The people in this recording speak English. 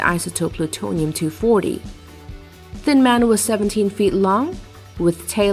isotope plutonium 240. Thin Man was 17 feet long, with tail